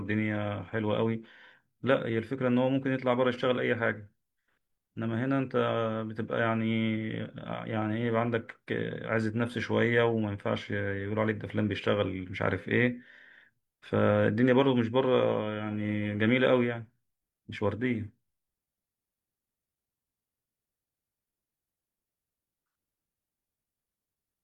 والدنيا حلوه قوي لا هي الفكرة ان هو ممكن يطلع بره يشتغل اي حاجة انما هنا انت بتبقى يعني يعني ايه يبقى عندك عزة نفس شوية وما ينفعش يقول عليك ده فلان بيشتغل مش عارف ايه فالدنيا برضه مش بره يعني جميلة قوي يعني مش وردية